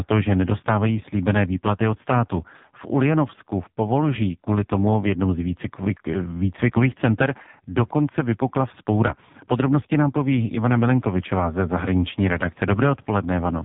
to, že nedostávají slíbené výplaty od státu. V Uljanovsku, v Povoluží, kvůli tomu v jednom z výcvikových, výcvikových center dokonce vypukla vzpoura. Podrobnosti nám poví Ivana Milenkovičová Kovářová ze zahraniční redakce. Dobré odpoledne, Vano.